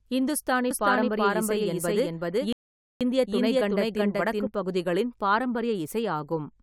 இந்துஸ்தானி பாரம்பரிய இசை என்பது இந்தியத் துணைக்கண்டத்தின் வடக்குப் பகுதிகளின் பாரம்பரிய இசை ஆகும்.